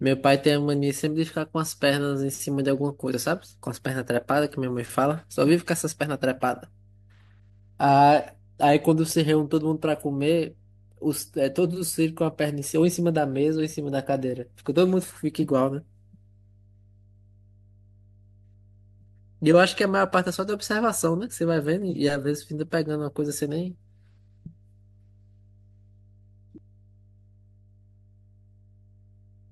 Meu pai tem a mania sempre de ficar com as pernas em cima de alguma coisa, sabe? Com as pernas trepadas, que minha mãe fala. Só vive com essas pernas trepadas. Ah, aí quando se reúne todo mundo pra comer, os... é, todos os filhos com a perna em cima, ou em cima da mesa ou em cima da cadeira. Fica, todo mundo fica igual, né? E eu acho que a maior parte é só da observação, né? Que você vai vendo e às vezes fica pegando uma coisa sem nem.